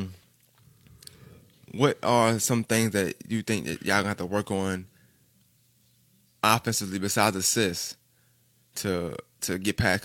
what are some things that you think that y'all gonna have to work on offensively besides assists to to get past?